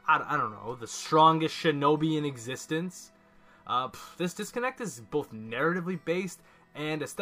I, I don't know, the strongest shinobi in existence. Uh, pff, this disconnect is both narratively based and